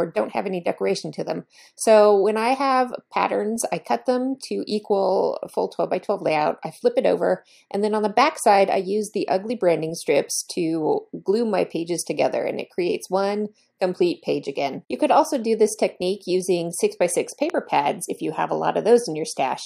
don't have any decoration to them. So when I have patterns, I cut them to equal a full 12 by 12 layout, I flip it over, and then on the back side, I use the ugly branding strips to glue my pages together, and it creates one complete page again. You could also do this technique using 6x6 paper pads if you have a lot of those in your stash.